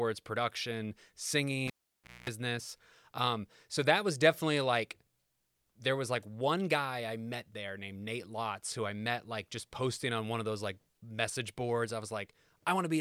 production, singing, business. Um, so that was definitely like there was like one guy I met there named Nate Lots who I met like just posting on one of those like message boards. I was like, I want to be